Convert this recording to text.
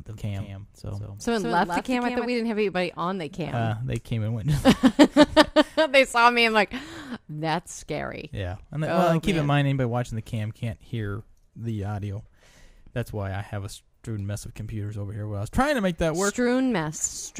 the cam. So someone left the cam. I thought we didn't have anybody on the cam. Uh, they came and went. they saw me and like, that's scary. Yeah, and, uh, oh, well, and keep in mind, anybody watching the cam can't hear the audio. That's why I have a strewn mess of computers over here. Well, I was trying to make that work. Strewn mess. Strewn.